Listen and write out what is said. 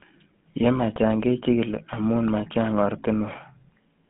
Ye machang' kechig'il amu machang' oratinwek